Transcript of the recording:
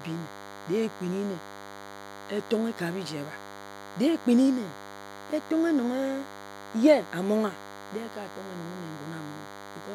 abhi nne. De-e ekpini-ne etonghe ka biji eba, de-e ekpin-ni nne etonghe nong ye amongha. De-e eka tonghe se nne ngun na amongha.